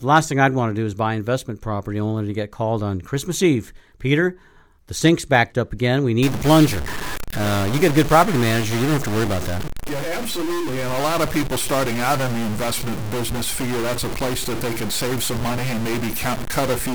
the last thing I'd want to do is buy investment property only to get called on Christmas Eve. Peter, the sink's backed up again. We need the plunger. Uh, you get a good property manager, you don't have to worry about that. Yeah, absolutely. And a lot of people starting out in the investment business figure that's a place that they can save some money and maybe count, cut a few